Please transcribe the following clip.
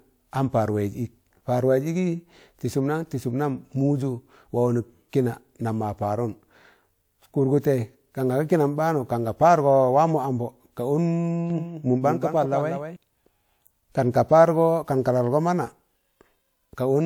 am paar waịz ịk, paar waiz ikigị tị sụm nan? tị sụm nam mụjụ wa ọnụk kịna nam ma paarụn, kụrgụrtẹị kan ga ga kịnam ɓaanụ kanga paar gọ wa mọ ambọ, ka ọn mụm ɓaan ka par lawaị, kan ka pargọ kan ka lalgọ mana, ka ọn